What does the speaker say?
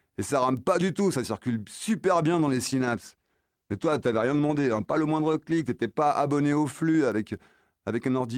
Et ça rame pas du tout, ça circule super bien dans les synapses. Mais toi, t'avais rien demandé, hein. pas le moindre clic, t'étais pas abonné au flux avec, avec un ordi